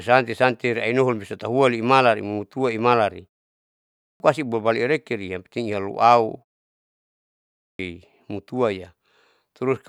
arekeresahante sate ainuhun bisatau hua liimala rimutua imalari. kapukoasi babali irekiri yang penting yalou au samari mutua iya terus